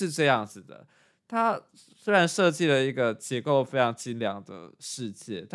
是这样子的。他虽然设计了一个结构非常精良的世界，他